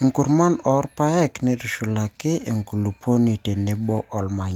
inkurman oorpaek neitushulaki enkulupouoni tenebo olmanyara.